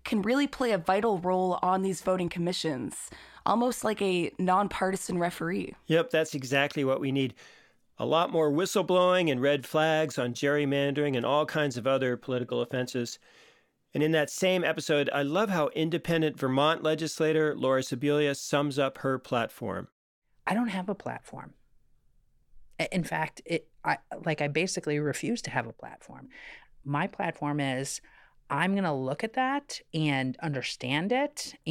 can really play a vital role on these voting commissions, almost like a nonpartisan referee. Yep, that's exactly what we need. A lot more whistleblowing and red flags on gerrymandering and all kinds of other political offenses. And in that same episode, I love how independent Vermont legislator Laura Sibilia sums up her platform. I don't have a platform. In fact, it, I, like I basically refuse to have a platform. My platform is I'm going to look at that and understand it